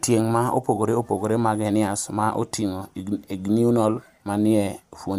tieng' ma opogore opogore mag hernias, ma oting'o inguinal, ma ni e